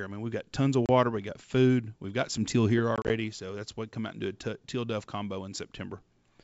I mean, we've got tons of water, we got food, we've got some teal here already. So that's what come out and do a t- teal dove combo in September.